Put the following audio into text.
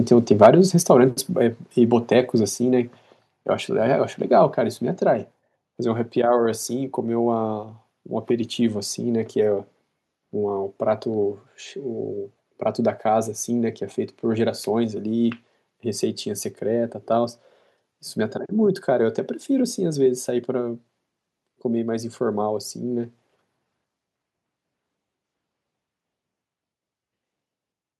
tem, tem vários restaurantes é, e botecos, assim, né? Eu acho, é, eu acho legal, cara, isso me atrai. Fazer um happy hour, assim, e comer uma, um aperitivo, assim, né? Que é uma- um prato, o prato da casa, assim, né? Que é feito por gerações ali, receitinha secreta e tal. Isso me atrai muito, cara. Eu até prefiro, assim, às vezes, sair para comer mais informal, assim, né?